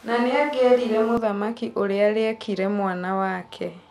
Na nĩangĩerire mũthamaki ũrĩa rĩekĩire mwana wake.